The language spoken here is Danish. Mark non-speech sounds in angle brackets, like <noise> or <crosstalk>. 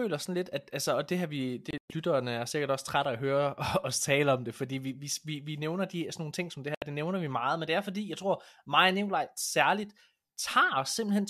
føler sådan lidt, at, altså, og det her vi, det, lytterne er sikkert også trætte af at høre <laughs> os tale om det, fordi vi, vi, vi, vi nævner de, sådan nogle ting som det her, det nævner vi meget, men det er fordi, jeg tror, mig og Nikolaj særligt, tager os simpelthen